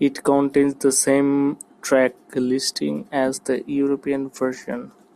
It contains the same track listing as the European version.